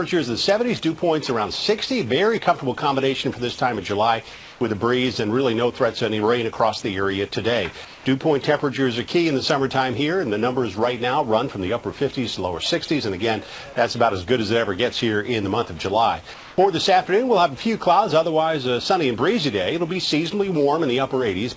temperatures in the 70s, dew points around 60. Very comfortable combination for this time of July with a breeze and really no threats of any rain across the area today. Dew point temperatures are key in the summertime here, and the numbers right now run from the upper 50s to lower 60s. And again, that's about as good as it ever gets here in the month of July. For this afternoon, we'll have a few clouds, otherwise a sunny and breezy day. It'll be seasonally warm in the upper 80s,